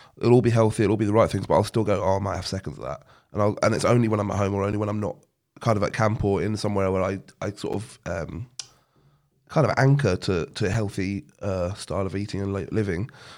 it'll all be healthy, it'll all be the right things, but I'll still go, oh, I might have seconds of that, and I'll, and it's only when I'm at home or only when I'm not kind of at camp or in somewhere where I I sort of um, kind of anchor to to healthy uh, style of eating and living,